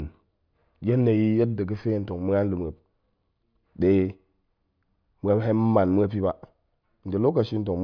yaneyi ga̱ fe hen tong ma̱an luu muop ɗe hen man muop i ba. nda̱ lokashi hen tong